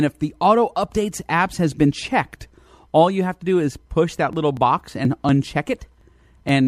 if the auto updates apps has been checked, all you have to do is push that little box and uncheck it, and